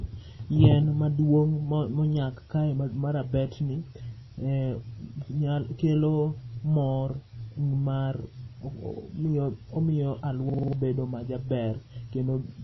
Yien maduong monyak kae ma rabet ni kelo mor mar, omiyo aluora bedo majaber